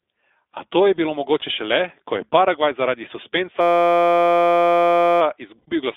A to je bilo mogoče šele, ko je Paragvaj zaradi suspenza izgubil